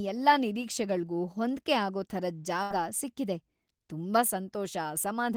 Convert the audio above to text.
ಎಲ್ಲಾ ನಿರೀಕ್ಷೆಗಳ್ಗೂ ಹೊಂದ್ಕೆ ಆಗೋ ಥರದ್‌ ಜಾಗ ಸಿಕ್ಕಿದೆ, ತುಂಬಾ ಸಂತೋಷ, ಸಮಾಧಾನ